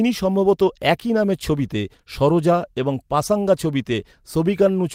তিনি সম্ভবত একই নামের ছবিতে সরোজা এবং পাসাঙ্গা ছবিতে সোবিকান্নু